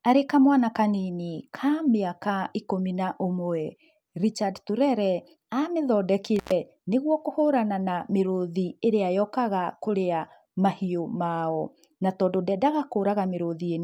ari kamwana kanini ka mĩaka ikũmi na ũmwe. Richard Turere amĩthondekire, nĩguo kũhũrana na mĩrũthi ĩrĩa yaũkaga kũrĩa mahiũ mao. Na tondũ ndendaga kũraga mĩrũthi